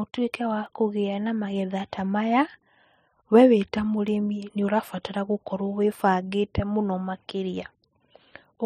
ũtuĩke wa kũgĩa na magetha ta maya, wee wĩta mũrĩmi nĩũrabatara gũkorwo wĩbangĩte mũno makĩria,